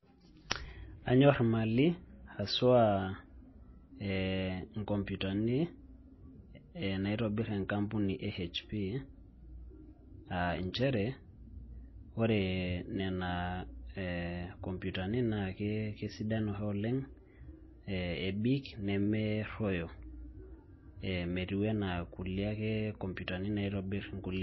Anyorr imali, haswa eeh inkomputani, naitobirr enkampuni ee HP aa inchere, wore niana eeh nkoomputani naa keisidan ake oleng' eh ebik nemerroyo, metiui enaa kulie ake komputani naitobirr inkulie